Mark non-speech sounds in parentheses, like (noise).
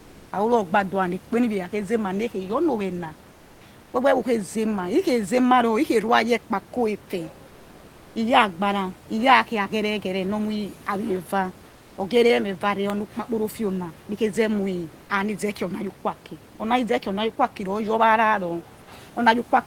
he kha ruro̠r gbadua na̠ kpo̠ eni ivia ɛkha khei zenia̠ ne̠ khe yi oni owena we̱we̱ wo̱, ukhei zema̱ he khei zema ro̱ he̱ khie nli̠ ayi ekpa quefe iya agbara ne ya khei akere kere noṟ moie̱ awe ava ogere meh vare̱ o ni akporofio na̱ nizeẖ moi ani ze̱ khei onu quaki rojor vararor (noise) ona ayuquaki